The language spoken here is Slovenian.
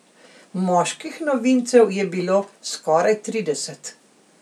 Moških novincev je bilo skoraj trideset.